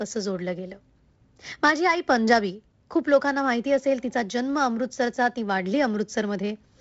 कसं जोडलं गेलं माझी आई पंजाबी खूप लोकांना माहिती असेल तिचा जन्म अमृतसरचा ती वाढली अमृतसरमध्ये